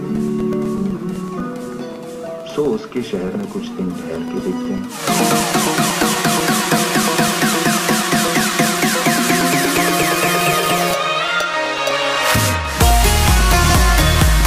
सो उसके शहर में कुछ दिन ठहर के देखते हैं